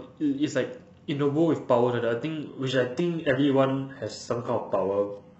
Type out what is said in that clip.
it~ it's like in the world with power I I I think which I think everyone has some kind of power